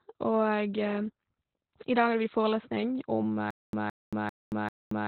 Og i dag hadde vi forelesning om